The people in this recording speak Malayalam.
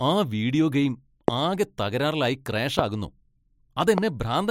ആ വീഡിയോ ഗെയിം ആകെ തകരാറിലായി ക്രാഷ് ആകുന്നു. അത് എന്നെ ഭ്രാന്തനാക്കാ.